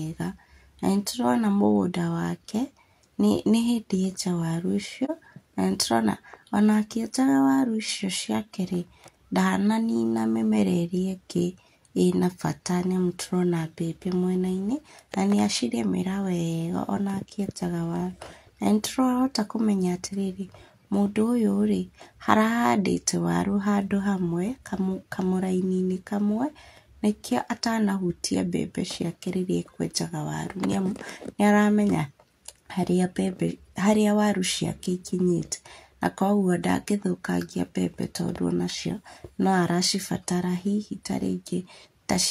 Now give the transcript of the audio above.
mega. Na nĩ tũrona mũgũnda wake nĩ nĩ hĩndĩ enja waru ũcio, na nĩtũrona ona akĩenjaga waru icio ciake-rĩ ndananina mĩmera ĩrĩa ĩngĩ ĩna bata, nĩ amu nĩ tũrona mbembe mũena-inĩ na nĩ acirĩmĩra wega ona akĩenjaga waru. Na nĩtũrahota kũmenya atirĩrĩ, mũndũ ũyũ-rĩ, arahandĩta waru handũ hamwe, kamũraini-inĩ kamwe, nĩkĩo atanahutia mbembe ciake rĩrĩa ekwenjaga waru. Nĩ amu nĩ aramenya harĩa mbembe, harĩa waru ciake cikinyĩte, na koguo ndangĩthũkangia mbembe tondũ ona cio no aracibatara hihi ta rĩngĩ ta ciĩ